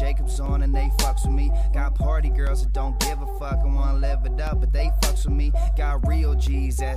Jacobs on, and they fucks with me. Got party girls that don't give a fuck and wanna live it up, but they fucks with me. Got real G's that's